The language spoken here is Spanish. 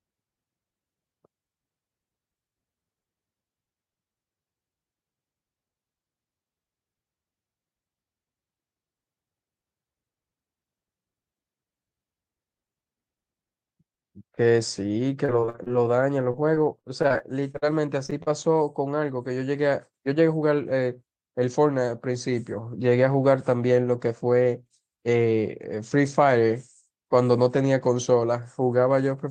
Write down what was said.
Que sí, que lo, da- lo dañan los juegos. O sea, literalmente así pasó con algo que yo llegué a, yo llegué a jugar eh, el Fortnite al principio. Llegué a jugar también lo que fue eh, eh, Free Fire cuando no tenía consola. Jugaba yo Free